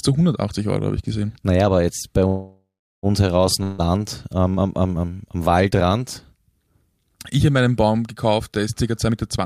zu 180 Euro, habe ich gesehen. Naja, aber jetzt bei uns heraus Land, am, am, am, am Waldrand. Ich habe meinen Baum gekauft, der ist ca. 2,20 Meter